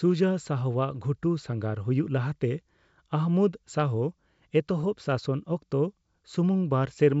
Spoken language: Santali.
ᱥᱩᱡᱟ ᱥᱟᱦᱚᱣᱟᱜ ᱜᱷᱩᱴᱩ ᱥᱟᱸᱜᱷᱟᱨ ᱦᱩᱭᱩᱜ ᱞᱟᱦᱟᱛᱮ ᱢᱟᱦᱢᱩᱫ ᱥᱟᱦᱚ ᱮᱛᱚᱦᱚᱵ ᱥᱟᱥᱚᱱ ᱚᱠᱛᱚ ᱥᱩᱢᱩᱝ ᱵᱟᱨ ᱥᱮᱨᱢᱟ